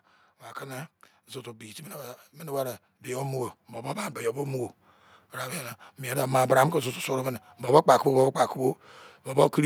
Ba ki na zozo bi timi do̱. Emini biyo o mu o. Mo bo̱ ba bie yo̱ mu o. Mi bra mien da, maa bra mi ko zozo suru mini. Bo̱ bo kiri